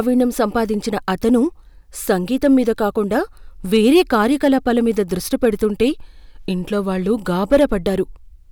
ప్రావీణ్యం సంపాదించిన అతను సంగీతం మీద కాకుండా వేరే కార్యకలాపాల మీద దృష్టి పెడుతుంటే ఇంట్లోవాళ్ళు గాభరా పడ్డారు.